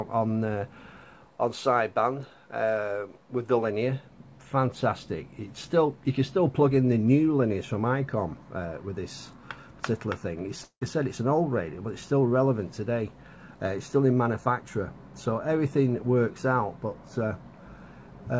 on, uh, on sideband uh, with the linear fantastic it's still you can still plug in the new linears from icom uh, with this particular thing it's i said it's an old radio but it's still relevant today uh, it's still in manufacture so everything works out but uh,